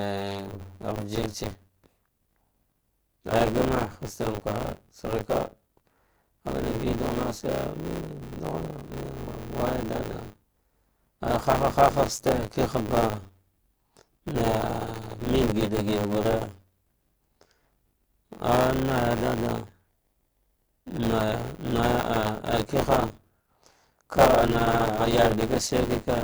ujirtse aya ganme haste kwara saghake ka kada udughana tsa dagharuwe ah waya dada ah ayya haha haste kihaba nai ah mene gida giɗa agure ah naija dada, naya ah naja aja kiha kahana yardikagh zah shine kike